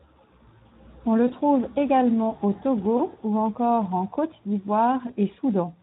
On le trouve également au Togo ou encore en Côte d'Ivoire et Soudan.